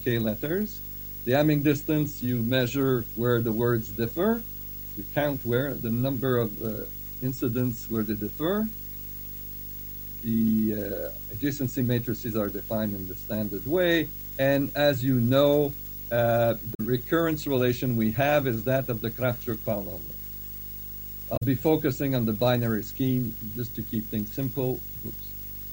K letters. The Hamming distance, you measure where the words differ. You count where the number of uh, incidents where they differ the uh, adjacency matrices are defined in the standard way. And as you know, uh, recurrence relation we have is that of the Krawtchouk polynomials. be focusing on the binary scheme just to keep things simple, oops,